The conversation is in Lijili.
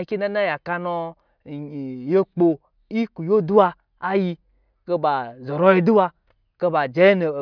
yi ki yi nana yaka nɔɔ nyekpo ikuyo duwa a yi kɔ̄ ba zɔrɔ yi duwaa, kɔ̄ ba jɛ yi